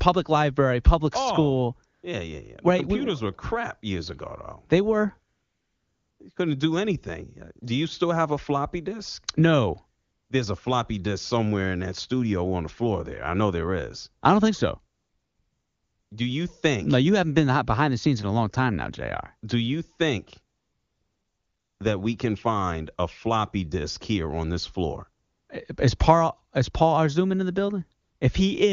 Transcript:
public library, public oh, school. Yeah, yeah, yeah. right, computers we, were crap years ago, though. They were. You couldn't do anything. Uh, do you still have a floppy disk? No. There's a floppy disk somewhere in that studio on the floor there. I know there is. I don't think so. Do you think? No, you haven't been behind the scenes in a long time now, Jr. Do you think that we can find a floppy disk here on this floor? Is Paul is Paul Arzuman in the building? If he